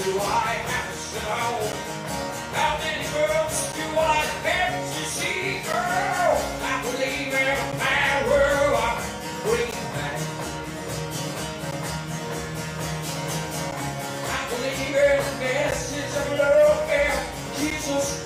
do I have to show? How many girls do I have to see? the message of love and Jesus